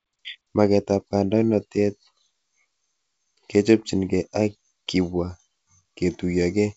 Mag'et ab kandoinatet, kechopchikei ak kipwa ketuyokei